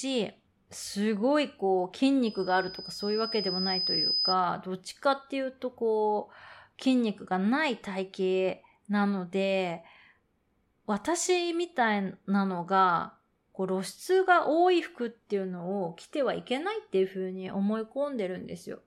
し、すごいこう筋肉があるとかそういうわけでもないというか、どっちかっていうとこう筋肉がない体型なので、私みたいなのが、こう露出が多い服っていうのを着てはいけないっていうふうに思い込んでるんですよ。